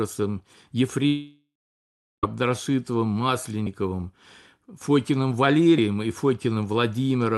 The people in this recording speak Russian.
Эфросом, Ефремовым, Абдрашитовым, Масленниковым. Фокином Валерием и Фокином Владимиром,